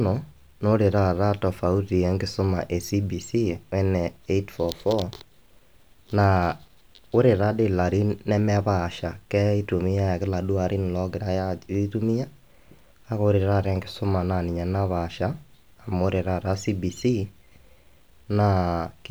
naa wore taata tofauti enkisuma e CBC wene eight four four, naa wore taadi ilarin lemepaasha, kei tumiyia ake iladuo arin laakirae ajo kitumiyia. Kake wore taata enkisuma naa ninye napaasha, amu wore taata CBC, naa